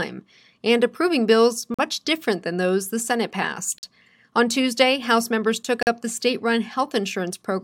and approving bills much different than those the Senate passed. On Tuesday, House members took up the state run health insurance program